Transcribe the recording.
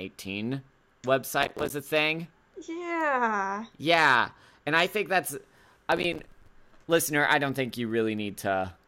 18 website was a thing yeah yeah and i think that's i mean listener i don't think you really need to